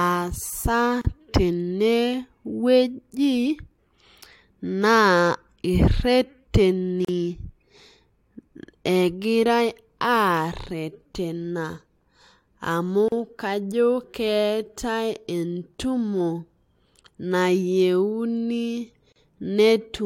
aasa tenewueji na ireteni egirai aretena amu kajo keetae entumo nayieni netumoi